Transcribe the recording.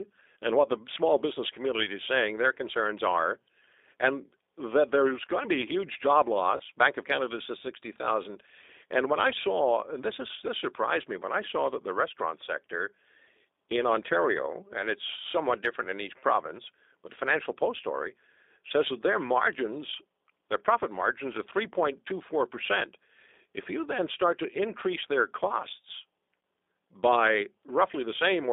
and what the small business community is saying. Their concerns are, and that there's going to be a huge job loss. Bank of Canada says sixty thousand, and when I saw, and this is this surprised me when I saw that the restaurant sector in Ontario, and it's somewhat different in each province, but the Financial Post story says that their margins, their profit margins, are 3.24%. If you then start to increase their costs by roughly the same or